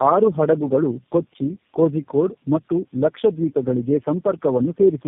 ಆರು ಹಡಗುಗಳು ಕೊಚ್ಚಿ, ಕೋಝಿಕ್ಕೋಡ್ ಮತ್ತು ಲಕ್ಷದ್ವೀಪಗಳಿಗೆ ಸಂಪರ್ಕವನ್ನು